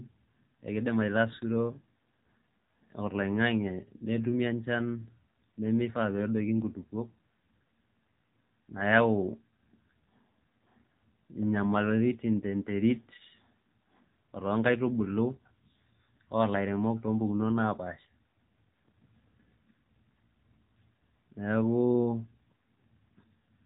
keidim aitasuro oloing'ang'e netumi enchan naidim aitasuru nkulukuok nayau inyamalaritin te nterit otoonkaitubulu oo lairemok too mpukunot naapaasha neaku